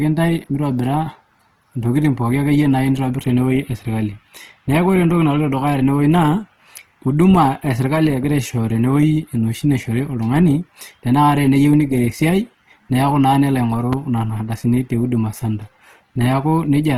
akentae ntobira ntokitin nayieu nitobir ee sirkali neeku ore entoki naloito dukuya tenewueji naa huduma ee sirkali egirai aishoyo tenewueji enoshi naishoru oltung'ani teniyieu nigeri tee siai neeku naa nelo aing'oru Nena ardasini tee huduma center neeku nejia